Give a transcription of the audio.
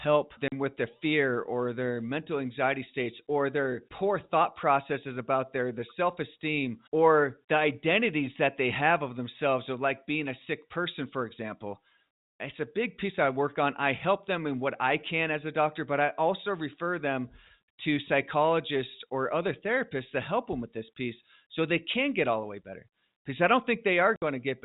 help them with their fear or their mental anxiety states or their poor thought processes about their the self-esteem or the identities that they have of themselves or like being a sick person for example it's a big piece I work on. I help them in what I can as a doctor, but I also refer them to psychologists or other therapists to help them with this piece so they can get all the way better. Because I don't think they are going to get